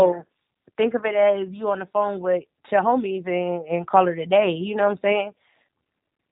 So think of it as you on the phone with your homies and, and call it a day. You know what I'm saying?